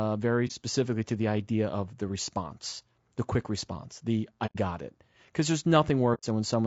very specifically to the idea of the response, the quick response, the I got it. Because there's nothing worse than when someone